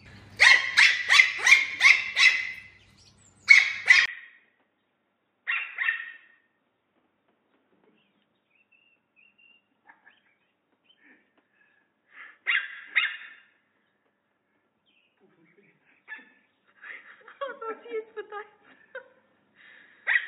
Он а нас есть пытается.